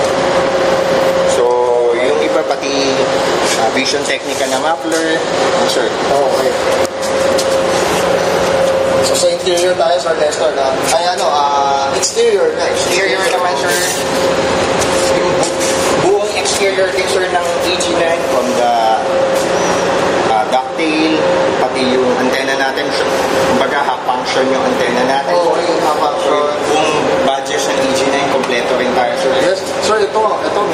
so, yung iba pati uh, Vision Technica na muffler. Oh, sir. okay. So, sa interior tayo, Sir Nestor, na? Ah. Ay, ano, uh, exterior na. Exterior naman, sir. Yung bu buong exterior din, sir, ng EG9 from the uh, ducktail, pati yung antenna natin, sir kumbaga, half-function yung antenna natin. Oo, so, yung half-function. Kung budget ng EG9, kompleto rin tayo, sir. Yes, sir, ito, ito